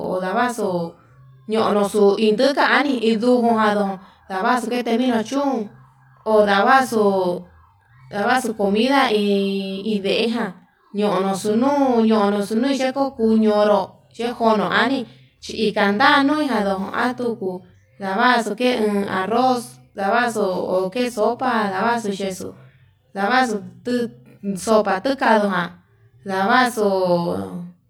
davaxu ñonoxo indukani nduju jando'o ndavaxu kene nino chun ho ndavaxu ndavaxu comida iin indeján, ñonoxu nuu ñonoxu ñuu xheko kononro yejono anii chi ika njandui njando'o atuku ndavaxu ke uun arroz ndavaxu ho quexo'o kuan ndavaxu yexuu ndavaxu tuu toka xuka'a kaduján ndavxu